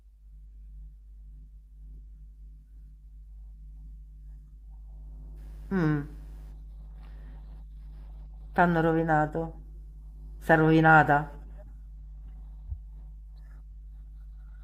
Mm. T'hanno rovinato. Sei rovinata?